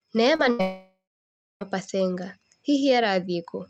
(Mbica) 'Neema nĩ Pasenga '- Hihi arathiĩ kũu